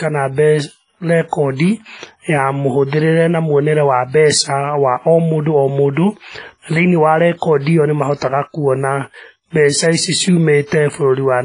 kana mbeca, rekondi ya mũhũthĩrĩre na mwonere wa mbeca wa omũndũ omũndũ, thĩiniĩ wa rekondi ĩyo nĩmahotaga kũona mbeca ici ciũmĩte bũrũri wa